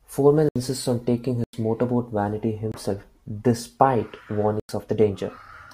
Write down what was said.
Foreman insists on taking his motorboat "Vanity" himself, despite warnings of the danger.